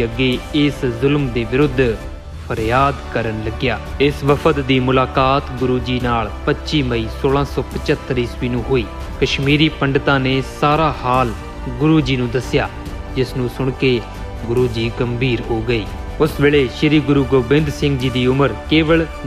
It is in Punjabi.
ਅੱਗੇ ਇਸ ਜ਼ੁਲਮ ਦੇ ਵਿਰੁੱਧ ਫਰਿਆਦ ਕਰਨ ਲੱਗਿਆ ਇਸ ਵਫਦ ਦੀ ਮੁਲਾਕਾਤ ਗੁਰੂ ਜੀ ਨਾਲ 25 ਮਈ 1675 ਈਸਵੀ ਨੂੰ ਹੋਈ ਕਸ਼ਮੀਰੀ ਪੰਡਤਾਂ ਨੇ ਸਾਰਾ ਹਾਲ ਗੁਰੂ ਜੀ ਨੂੰ ਦੱਸਿਆ ਜਿਸ ਨੂੰ ਸੁਣ ਕੇ ਗੁਰੂ ਜੀ ਗੰਭੀਰ ਹੋ ਗਏ ਉਸ ਵੇਲੇ ਸ੍ਰੀ ਗੁਰੂ ਗੋਬਿੰਦ ਸਿੰਘ ਜੀ ਦੀ ਉਮਰ ਕੇਵਲ